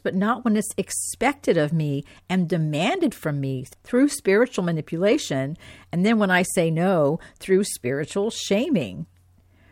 but not when it's expected of me and demanded from me through spiritual manipulation. And then when I say no, through spiritual shaming.